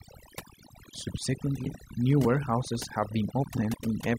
Subsequently, new warehouses have been opened, on